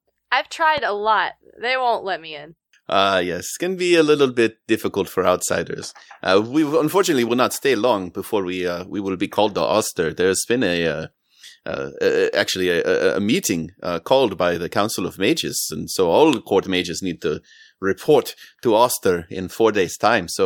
I've tried a lot. They won't let me in. Ah, uh, yes, can be a little bit difficult for outsiders. Uh, we unfortunately will not stay long before we uh, we will be called the Oster. There's been uh, uh, a actually a, a, meeting uh, called by the Council of Mages, and so all court mages need to report to Oster in four days' time. So.